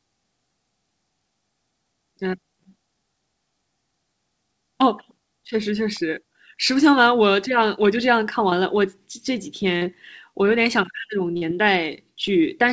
哦，确实确实，实不相瞒，我这样我就这样看完了。我这这几天我有点想看那种年代剧，但